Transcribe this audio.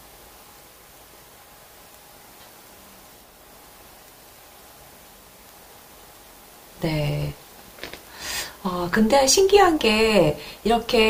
네. 어, 근데 신기한 게, 이렇게